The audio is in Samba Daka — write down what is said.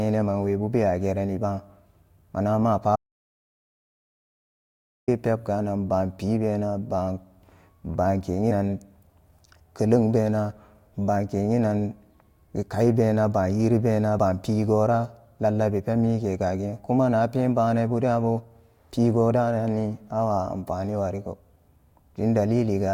nyenan manwe bubewa geran i baan mana mapa tebeb kaanan baan pii bena baan ke yinan keleng bema baan ke nyinan kayi bena bake yiri bena baan ke pigoora lallabi pen mikekagi kumana pen banan budaanbo pigoodaan nanni awa amfani wariko dim dalili ga